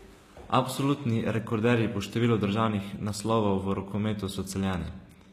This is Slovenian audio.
Absolutni rekorderji po številu državnih naslovov v rokometu so Celjani.